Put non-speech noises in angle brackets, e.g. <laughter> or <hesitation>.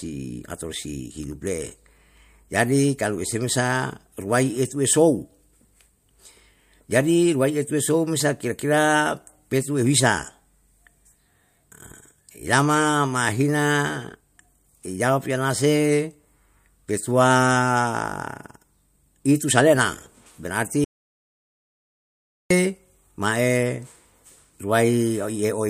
si ator si hidup le'e. Jadi kalu eseme sa ruai etuwe sou, jadi ruai etuwe ei sou me sa kira kira petu remesa, <hesitation> yama mahina yama fiana se, petua itu salena, berarti se, ma'e luai au iyeo